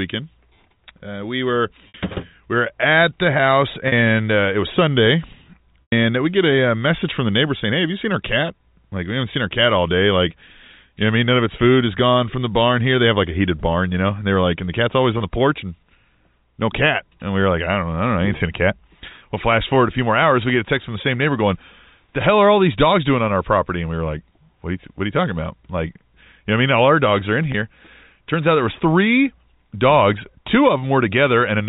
weekend. Uh, we were we were at the house, and uh, it was Sunday, and we get a, a, uh, message from the neighbor saying, "Hey, have you seen our cat? Like we haven't seen our cat all day. Like." You know I mean? None of its food is gone from the barn here. They have like a heated barn, you know? And they were like, and the cat's always on the porch and no cat. And we were like, I don't know. I don't know. I ain't seen a cat. Well, flash forward a few more hours, we get a text from the same neighbor going, "The hell are all these dogs doing on our property?" And we were like, "What are you, what are you talking about?" Like, you know, I mean, all our dogs are in here. Turns out there was three dogs. Two of them were together, and